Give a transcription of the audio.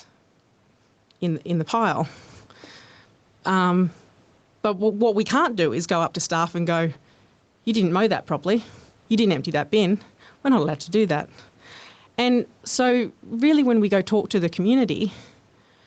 in, in the pile. Um, but w- what we can't do is go up to staff and go, you didn't mow that properly. You didn't empty that bin. We're not allowed to do that. And so, really, when we go talk to the community,